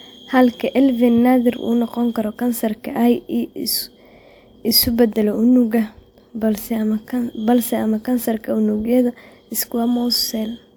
Halka ILVEN naadir uu noqon karo kansar (ie, isu beddelo unugga basal ama kansarka unugyada squamous cell).